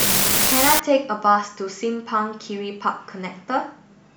can I take a bus to Simpang Kiri Park Connector